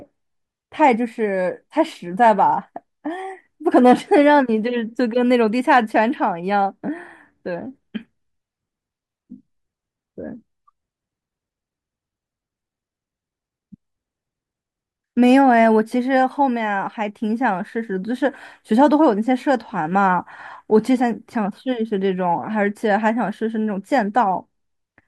太就是太实在吧，不可能真的让你就是就跟那种地下拳场一样。对对，没有哎，我其实后面啊还挺想试试，就是学校都会有那些社团嘛，我之前想试一试这种，而且还想试试那种剑道，